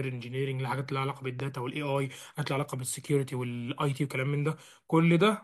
انجينيرنج حاجات لها علاقه بالداتا والاي اي حاجات لها علاقه بالسكيورتي والاي تي وكلام من ده كل ده